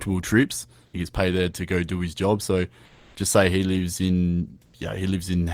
trips he gets paid there to go do his job so just say he lives in yeah he lives in